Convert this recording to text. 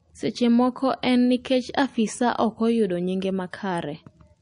seche moko en nikech afisa ok oyudo nyinge makare